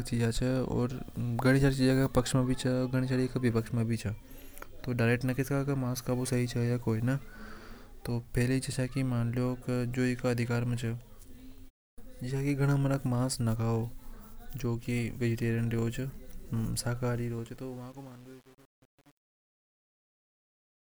चीजा च। घना सारा केव मांस खा बो सही च या नि छाया की मन लो नरा एके पश्क में च नरा मानक शाकाहारी रेवे च तो व क मानव यो च की कोई भी जानवर ए